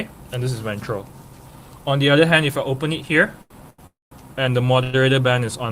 and this is ventral. On the other hand, if I open it here, and the moderator band is on